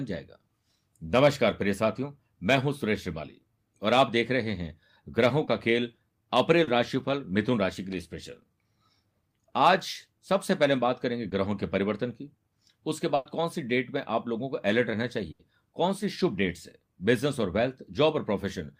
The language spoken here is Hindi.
जाएगा नमस्कार प्रिय साथियों मैं हूं सुरेश श्रीमाली और आप देख रहे हैं ग्रहों का खेल अप्रैल राशिफल मिथुन राशि के लिए स्पेशल आज सबसे पहले बात करेंगे ग्रहों के परिवर्तन की उसके बाद कौन सी डेट में आप लोगों को अलर्ट रहना चाहिए कौन सी शुभ डेट्स है बिजनेस और वेल्थ जॉब और प्रोफेशन